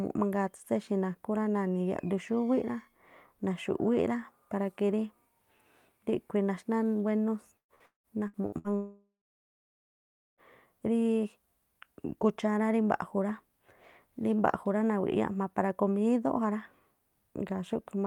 mangaa tsú tsréxi̱ nakhú ra na̱ni̱ yaꞌdu xúwíꞌ rá, na̱xu̱ꞌwí rá para que rí nanxná wénú. Najmu̱ꞌ mangaa ríí kuchárá ri mbaꞌju rá, rí mbaꞌju̱ rá nagruiyá jma̱a para komidó ja rá, ngaa̱ xúꞌkhu̱ má